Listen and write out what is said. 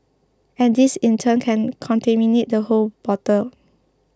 and this in turn can contaminate the whole bottle